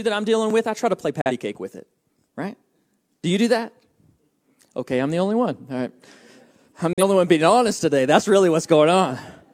that I'm dealing with, I try to play patty cake with it, right? Do you do that? Okay, I'm the only one. All right. I'm only one being honest today. That's really what's going on.